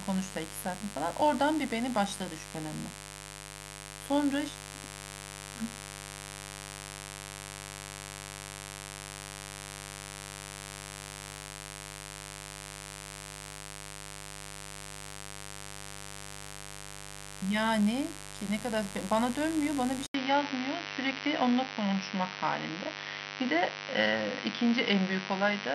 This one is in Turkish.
konuştu iki saat mi falan. Oradan bir beni başladı şüphelenme. Sonra Yani ki ne kadar bana dönmüyor, bana bir şey yazmıyor. Sürekli onunla konuşmak halinde. Bir de e, ikinci en büyük olay